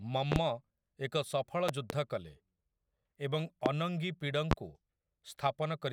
ମମ୍ମ ଏକ ସଫଳ ଯୁଦ୍ଧ କଲେ, ଏବଂ ଅନଙ୍ଗିପିଡ଼ଙ୍କୁ ସ୍ଥାପନ